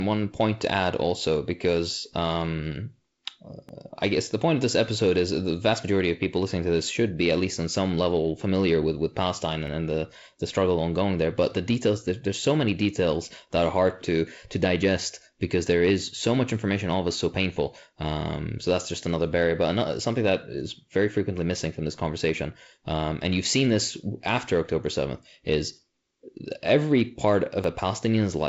one point to add also because um, I guess the point of this episode is the vast majority of people listening to this should be at least on some level familiar with, with Palestine and, and the, the struggle ongoing there. But the details, there, there's so many details that are hard to, to digest because there is so much information, all of us so painful. Um, so that's just another barrier, but another, something that is very frequently missing from this conversation. Um, and you've seen this after October 7th is every part of a Palestinian's